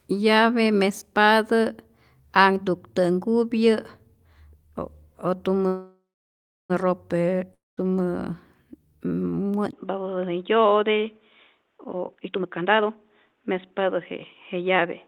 llave mespatä anhtu'k tä'nhkupyä' o tumä roper tumä wä'tmpamätä yo'te o ijtumä candado, mespatä je je llave.